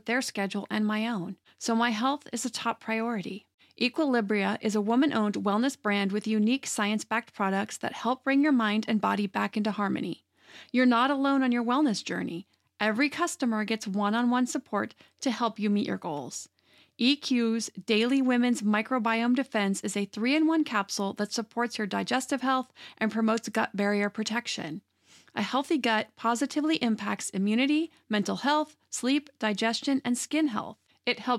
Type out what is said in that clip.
their schedule and my own. So my health is a top priority. Equilibria is a woman owned wellness brand with unique science backed products that help bring your mind and body back into harmony. You're not alone on your wellness journey. Every customer gets one on one support to help you meet your goals. EQ's Daily Women's Microbiome Defense is a three in one capsule that supports your digestive health and promotes gut barrier protection. A healthy gut positively impacts immunity, mental health, sleep, digestion, and skin health. It helps